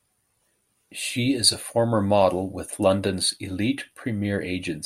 She is a former model with London's Elite Premier agency.